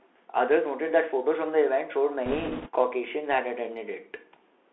others noted that photos from the event showed many Caucasians had attended it